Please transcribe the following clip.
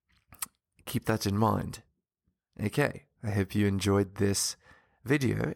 keep that in mind. Okay. I hope you enjoyed this video